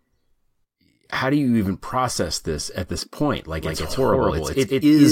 how do you even process this at this point? Like it's horrible. It's it is